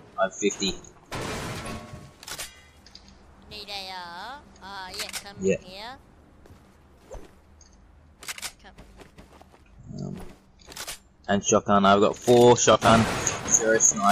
I've 50. Need AR? Uh, yeah, come yeah. here. and shotgun. I've got four shotgun, zero sniper.